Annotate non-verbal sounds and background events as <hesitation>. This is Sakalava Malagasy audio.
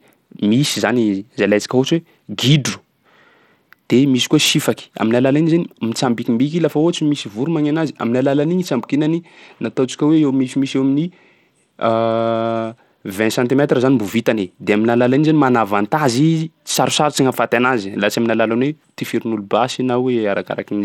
Misy zany izy, zay alaintsika ohatsy hoe gidro, de misy koa sifaky. Amin'ny alalan'iny zainy mitsambikimbiky lafa ohatsy misy voro magny anazy, amin'ny alalan'iny itsambikinany na ataontsika hoe eo misimisy eo amin'ny <hesitation> vingt centimètre zany mbo vitany e. De amin'ny alalan'iny zany mana avantage izy, sarosarotsy gny ahafaty anazy laha tsy amin'ny alalan'ny hoe tifirin'olo basy i na hoe arakarakin'zay